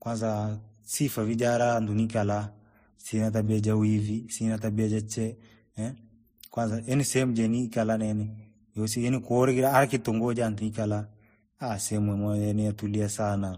kwanza, sifa vii jarantu nikikalaa. sina tabia jawivii, sina tabia jachee, kwanza yaan sehemu jini kala nini, yasiri yaani korekira ara kitunguja nkikala. sehemu ambayo imetulia sana,